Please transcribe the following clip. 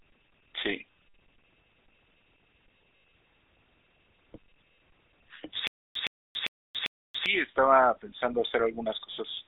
Sí. Sí, elegí. Estaba pensando hacer algunas cosas